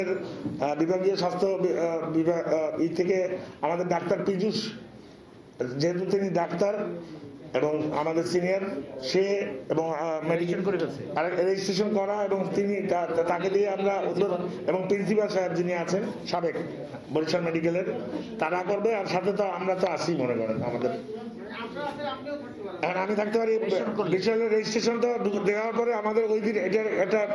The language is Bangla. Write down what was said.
বিভাগীয় স্বাস্থ্য বিভাগ ই থেকে আমাদের ডাক্তার পীযুষ যেহেতু তিনি ডাক্তার এবং আমাদের সিনিয়র সে এবং মেডিকেল আর রেজিস্ট্রেশন করা এবং তিনি তাকে দিয়ে আমরা এবং প্রিন্সিপাল সাহেব যিনি আছেন সাবেক বরিশাল মেডিকেলের তারা করবে আর সাথে তো আমরা তো আসি মনে করেন আমাদের আর আমি থাকতে পারি বিশ্ববিদ্যালয়ের রেজিস্ট্রেশনটা দেওয়ার পরে আমাদের ওই দিন এটার একটা